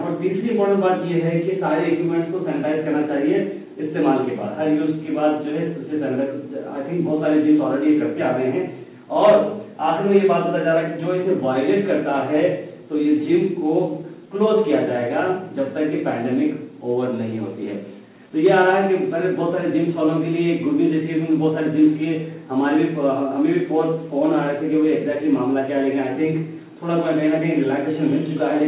और तीसरी इंपॉर्टेंट बात ये है कि सारे इक्विपमेंट्स को सैनिटाइज करना चाहिए इस्तेमाल के बाद हर यूज के बाद जो है उससे आई थिंक बहुत सारे जिम्स ऑलरेडी करते आ रहे हैं और आखिर में ये बात बताया जा रहा है कि जो इसे वायलेट करता है तो ये जिम को क्लोज किया जाएगा जब तक कि पैंडेमिक ओवर नहीं होती है तो ये आ रहा है कि पहले बहुत सारे जिम्स वालों के लिए गुड न्यूज जैसे बहुत सारे जिम्स के हमारे भी हमें भी फोन आ रहे थे कि वो एग्जैक्टली मामला क्या लेकिन आई थिंक थोड़ा कहीं ना कहीं रिलैक्सेशन मिल चुका है